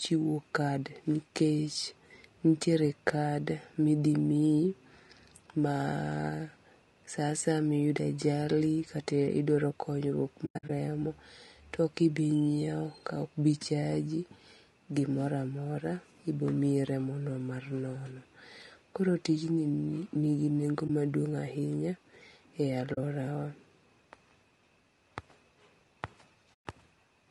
chiwo card nikech nitiere card ma ithi miyi ma saasaya ma ayudo ajali kata idwaro konyruok mar remo to okibinyiewo ka okbichaji gimoro amora ibiro miyi remono mar nono, koro tijni nigi nengo' maduong' ahinya e aluorawa.